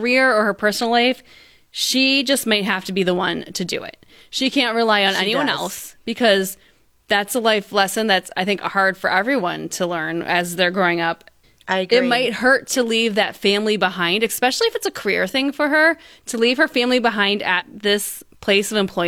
career or her personal life, she just may have to be the one to do it. She can't rely on she anyone does. else because that's a life lesson that's I think hard for everyone to learn as they're growing up. I agree. It might hurt to leave that family behind, especially if it's a career thing for her, to leave her family behind at this place of